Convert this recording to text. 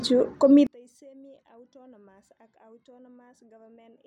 ichu komitei Semi-Autonomous ak Autonomous government